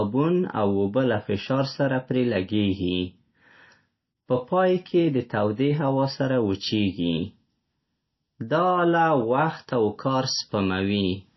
صابون او اوبه له فشار سره پرې لګېږي. په پای کې د تودې هوا سره وچېږي. دا اله وخت او کار سپموي